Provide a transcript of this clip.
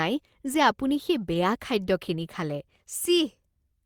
নাই যে আপুনি সেই বেয়া খাদ্যখিনি খালে। ছিঃ!